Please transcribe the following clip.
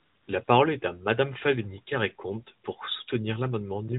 La parole est à Madame Fanélie Carrey-Conte, pour soutenir l’amendement